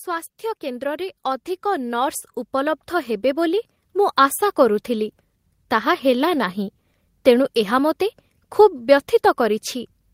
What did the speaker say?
ସ୍ୱାସ୍ଥ୍ୟ କେନ୍ଦ୍ରରେ ଅଧିକ ନର୍ସ ଉପଲବ୍ଧ ହେବେ ବୋଲି ମୁଁ ଆଶା କରୁଥିଲି, ତାହା ହେଲା ନାହିଁ, ତେଣୁ ଏହା ମୋତେ ଖୁବ୍ ବ୍ୟଥିତ କରିଛି।